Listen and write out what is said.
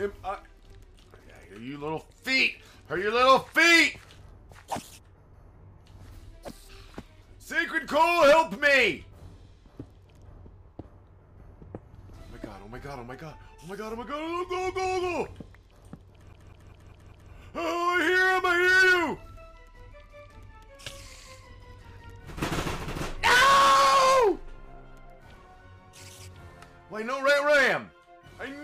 am I? Yeah, you little feet! Are your little feet! Sacred Cole, help me! Oh my god, oh my god, oh my god, oh my god, oh my god, Go! Oh, go, go, go! Oh, I hear him, I hear you! No! Well, no, Ram! I